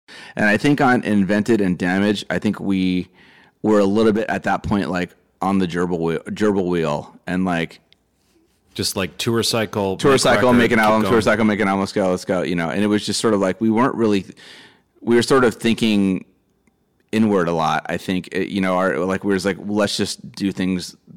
And I think on invented and damage, I think we were a little bit at that point like on the gerbil wheel, gerbil wheel, and like just like tour cycle, tour cycle, record, make an album, going. tour cycle, make an album. Let's go, let's go. You know, and it was just sort of like we weren't really, we were sort of thinking inward a lot. I think it, eh, you know, our like we were just like let's just do things